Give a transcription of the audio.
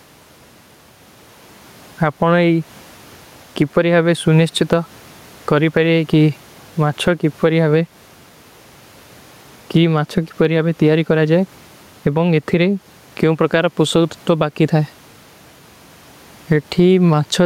ଆପନେ କୀ ପରିଯାଭେ ସୁନେଶ୍ଚତ କରୀ ପାରେ କୀ ମାଁଚ୍ଛା କୀ ପରିଯାଭେ କୀ ମାଁଚ୍ଛା କୀ ପରିଯାଭେ ତିଯାରୀ କରା ଜାଏ ଏବଂଗ ଏଠୀରେ। କ୍ଯୋଂ ପରକାରା ପୂସାଗତତ୍ଵ ବାକୀ ଥାଏ ଏଠୀ ମାଁଚ୍ଛା